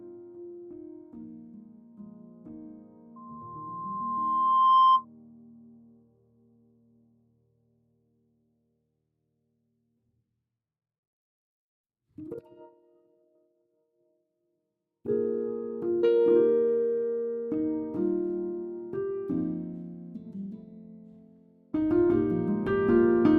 Thank you.